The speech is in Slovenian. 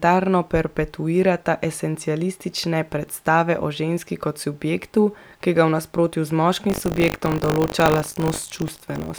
perpetuirata esencialistične predstave o ženski kot subjektu, ki ga v nasprotju z moškim subjektom določa lastnost čustvenosti.